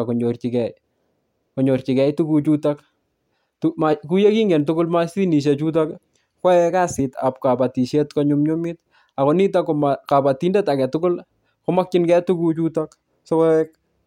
konyorchinigei tukuchuto kuu ye kingen tukuk mashinishek chutok koyoei kasitab kabotishet konyumyumit ako nitok ko kabatindet ake tugul komokchingei tukuchuto sikoek